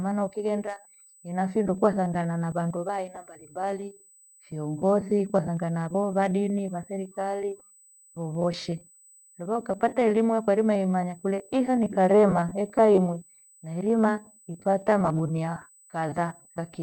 maana ukighenda ena findo kwasangana na vandu vya aina mbalimbali viongozi kwasanga navo va dini vya serikali vyoshe. Mira ukapata elimu ya yakweirima imanya kule iha nikarema eka imwe nerima ipata magunia kadhaa va